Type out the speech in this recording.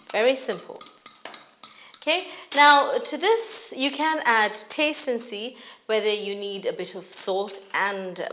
Very simple. Okay, now to this you can add taste and see whether you need a bit of salt and